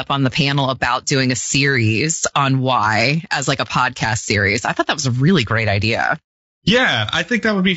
up on the panel about doing a series on why as like a podcast series? I thought that was a really great idea. Yeah, I think that would be